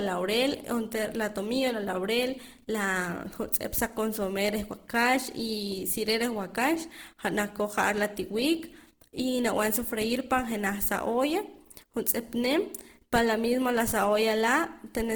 laurel onteera la tomillo y la laurel laa juntz'ep sa consome reh waakax y si re' reh waakax jaa nakoj ja'ar la tiwik y nab'an sofreir pan jenaj sa olla juntz'ep nim pan la mima la sa olla laa tenés